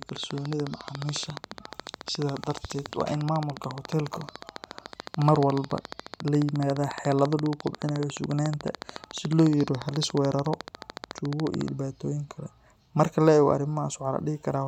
kalsoonida macaamiisha, sidaas darteed waa in maamulka hoteelku mar walba la yimaadaa xeelado lagu kobcinayo sugnaanta si loo yareeyo halista weerarro, tuugo, iyo dhibaatooyin kale. Marka la eego arrimahaas, waxaa la dhihi karaa